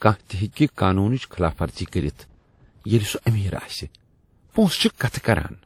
کانٛہہ تہ ہیٚکہ قانونٕچ خلاف ورزی کٔرتھ ییلہِ سہ امیر آسہِ پونسہٕ چھ کتھٕ کران!